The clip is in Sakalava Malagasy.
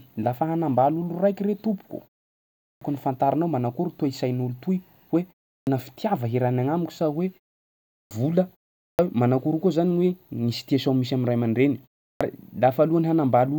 lafa hanambaly olo raiky re tompoko, tokony fantarinao manakory toe-tsain'olo toy hoe tena fitiava iarahany agnamiko sa hoe vola sa manakory koa zany ny hoe ny situation misy am'ray aman-dreny ary lafa alohan'ny hanambaly